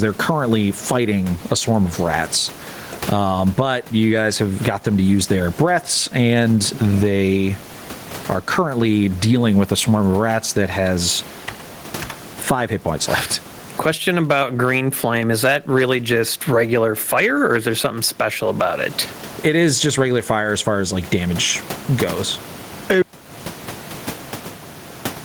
they're currently fighting a swarm of rats. Um, but you guys have got them to use their breaths, and they are currently dealing with a swarm of rats that has five hit points left. Question about green flame: Is that really just regular fire, or is there something special about it? It is just regular fire as far as like damage goes.